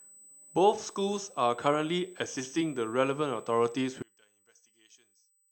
both schools are currently assisting the relevant authorities with their investigations